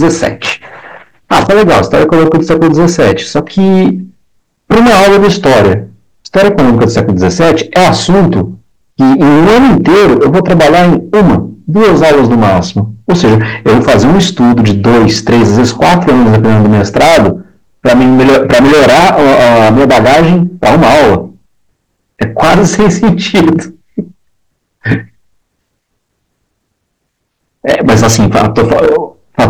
XVII. Ah, tá legal, História Econômica do século XVII. Só que, para uma aula de história, História Econômica do século XVII é assunto que, em um ano inteiro, eu vou trabalhar em uma, duas aulas no máximo. Ou seja, eu vou fazer um estudo de dois, três, às vezes quatro anos, dependendo do mestrado, para me melho para melhorar a, a minha bagagem para uma aula. É quase sem sentido. É, mas assim, fato- fa-